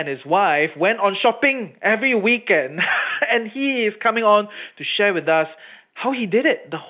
his wife went on shopping every weekend, and he is coming on to share with us how he did it, the